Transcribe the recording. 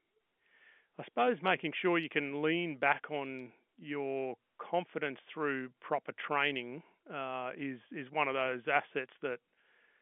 I suppose, making sure you can lean back on your confidence through proper training uh, is is one of those assets that